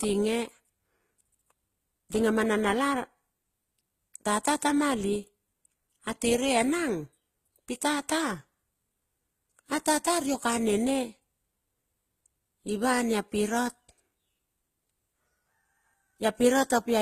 utinge, tinge ma nanalar, tata tamali, a tiri, enang pit tata? A tata rioka nene, ivan ia apirat, ia pirat apia